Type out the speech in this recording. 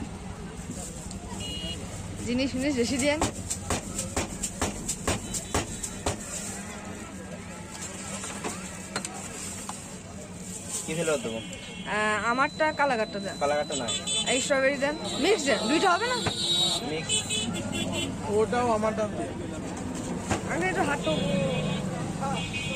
জিনিস মিনিস বেশি দিয়ে আমারটা কালাগারটা দেন কালাগারটা না এই স্ট্রবেরি দেন মিক্স দেন দুইটা হবে না মিক্স ওটাও আমারটা দাম আমি একটু হাঁটো